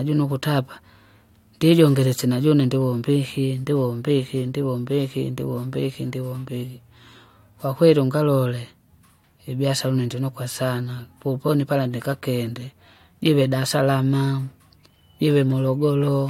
najune ukutapa? Ndijongelese najune ndovombihi ndivombihi ndivombihi ndivombihi ndivombihi. Kwakeli ungalole, ibiasala une ndinuka sana poponi pala ndikakende; jive Dasalama, jive Morogoro,